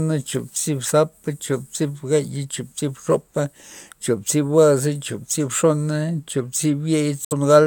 choop tzii thapa choop tzii gaya choop tzii xopa choop tzii gaza choop tzii yeia choop tzii xon tson